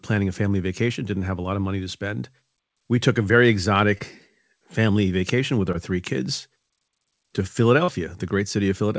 planning a family vacation, didn't have a lot of money to spend. We took a very exotic family vacation with our three kids to Philadelphia, the great city of